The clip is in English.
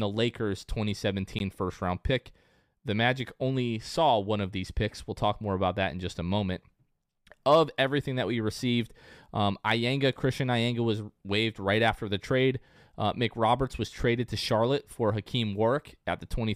the Lakers 2017 first round pick. The Magic only saw one of these picks. We'll talk more about that in just a moment of everything that we received. Um, Christian Eyenga was waived right after the trade. Uh, McRoberts was traded to Charlotte for Hakim Warrick at the